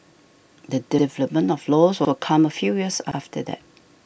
the development of laws will come a few years after that